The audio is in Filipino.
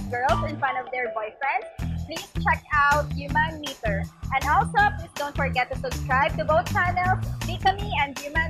girls in front of their boyfriends, please check out Human Meet And also, please don't forget to subscribe to both channels, Vikami and Human